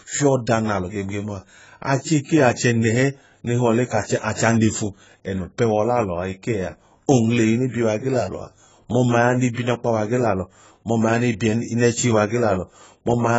fiọ da n'alọ ge ge mọaa. Acheke a achẹnẹhẹ ne họọ le ka cha anefu ẹnoo pẹ w'ọlalọa ekee a onwuleyi ne biwa ge lalọ a. Mọma ya ne bi inọkpa wa ge lalọ, mọma ya ne binẹchi wa ge lalọ, mọma